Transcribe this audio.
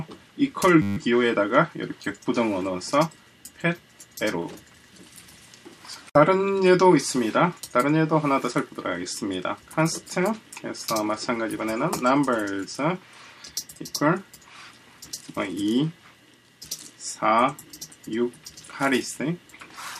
이퀄 기호에다가 이렇게 부정어 넣어서 펫 에로 다른 예도 있습니다. 다른 예도 하나 더 살펴보도록 하겠습니다. const에서 마찬가지 이번에는 numbers equal 2, 4, 6, 8이 있어요.